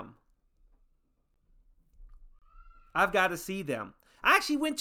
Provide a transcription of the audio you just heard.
I've got to see them. I actually went